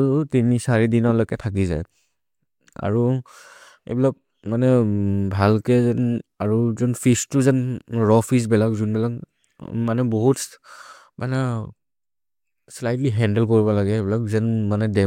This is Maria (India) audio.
तिनि सरि दिन लके थकि जै अरो ए ब्लोक् मनए भल्के अरो tuna fish tuna raw fish बेलग् तुन् बेलग् मनए। भोहोत् मनए स्लिघ्त्ल्य् हन्द्ले करु बलगे ए ब्लोक् जेन् मनए